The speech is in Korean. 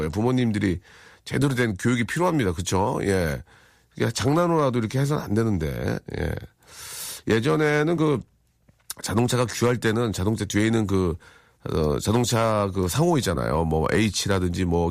거예요. 부모님들이 제대로 된 교육이 필요합니다. 그쵸? 예. 장난으로라도 이렇게 해서는 안 되는데, 예. 예전에는 그 자동차가 귀할 때는 자동차 뒤에 있는 그 어, 자동차 그 상호 있잖아요. 뭐 H라든지 뭐